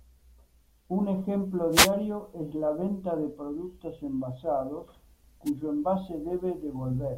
Un ejemplo diario es la venta de productos envasados cuyo envase debe devolverse.